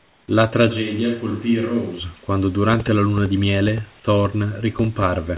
La tragedia colpì Rose, quando, durante la luna di miele, Thorn ricomparve.